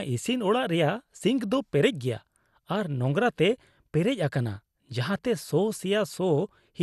ᱤᱥᱤᱱ ᱚᱲᱟᱜ ᱨᱮᱭᱟᱜ ᱥᱤᱝᱠ ᱫᱚ ᱯᱮᱨᱮᱪ ᱜᱮᱭᱟ ᱟᱨ ᱱᱳᱝᱨᱟ ᱛᱮ ᱯᱮᱨᱮᱪ ᱟᱠᱟᱱᱟ ᱡᱟᱦᱟᱸᱛᱮ ᱥᱚ ᱥᱮᱭᱟ ᱥᱚ